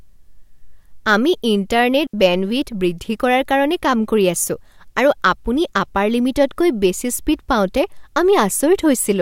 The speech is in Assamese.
আমি ইণ্টাৰনেট বেণ্ডৱিথ বৃদ্ধি কৰাৰ কাৰণে কাম কৰি আছোঁ আৰু আপুনি আপাৰ লিমিটতকৈ বেছি স্পীড পাওঁতে আমি আচৰিত হৈছিলোঁ।